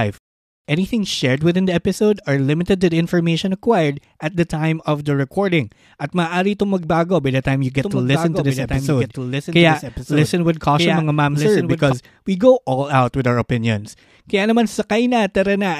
life. Anything shared within the episode are limited to the information acquired at the time of the recording at maaari itong magbago by the time you get to listen to this episode. Kaya listen with caution mga ma'am sir because we go all out with our opinions. Kaya naman sakay na, tara na,